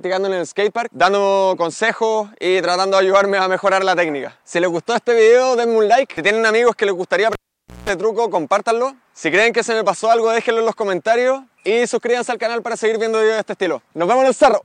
practicando en el skatepark, dando consejos y tratando de ayudarme a mejorar la técnica. Si les gustó este video, denme un like. Si tienen amigos que les gustaría este truco, compártanlo. Si creen que se me pasó algo, déjenlo en los comentarios y suscríbanse al canal para seguir viendo videos de este estilo. ¡Nos vemos en el cerro!